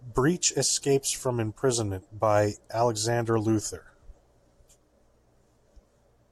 Breach escapes from imprisonment by Alexander Luthor.